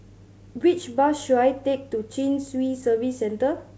which bus should I take to Chin Swee Service Centre